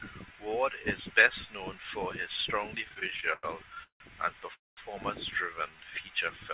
Ward is best known for his strongly visual and performance driven feature